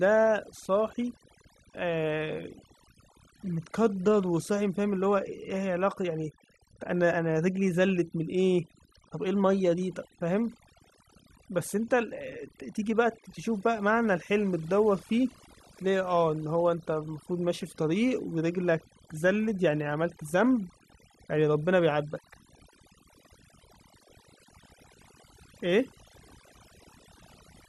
ده صاحي آه، متكدر وصاحي فاهم اللي هو ايه إيه علاقه يعني انا انا رجلي زلت من ايه طب ايه الميه دي طب فاهم بس انت ال- تيجي بقى تشوف بقى معنى الحلم تدور فيه تلاقي اه ان هو انت المفروض ماشي في طريق ورجلك زلت يعني عملت ذنب يعني ربنا بيعاتبك ايه